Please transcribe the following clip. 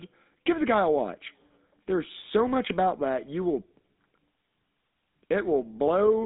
Give the guy a watch. There's so much about that you will. It will blow